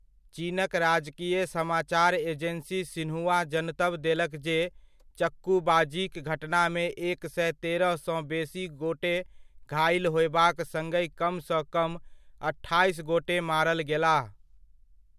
चीनक राजकीय समाचार एजेन्सी सिन्हुआ जनतब देलक जे चक्कूबाजीक घटनामे एक सए तेरह सँ बेसी गोटे घाइल होयबाक सङहि कमसँ कम अठाइस गोटे मारल गेलाह।